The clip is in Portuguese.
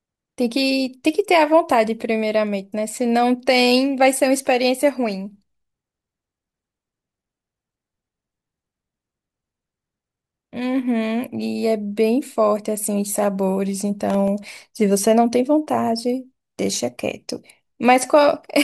Tem que, tem que ter a vontade, primeiramente, né? Se não tem, vai ser uma experiência ruim. Uhum, e é bem forte, assim, os sabores. Então, se você não tem vontade, deixa quieto. Mas qual...